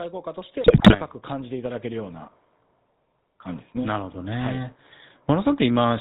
対効果として高く感じていただけるような感じですね。はい、なるほどね。はい、野さんって今、